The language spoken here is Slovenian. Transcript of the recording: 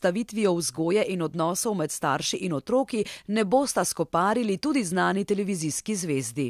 predstavitvijo vzgoje in odnosov med starši in otroki ne bosta skoparili tudi znani televizijski zvezdi.